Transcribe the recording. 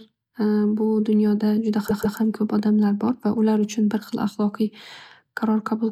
bu dunyoda juda ham ko'p odamlar bor va ular uchun bir xil ahloqiy qaroq qabul